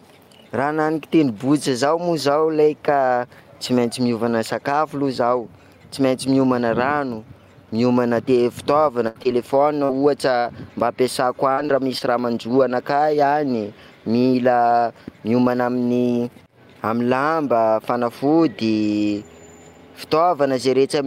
Mananiky tendrombohitra, raha izaho mande amin'izao tànana zao, rano tsy maintsy voalohany andesiko, rano, mitondra fanafody zao fa mazamaza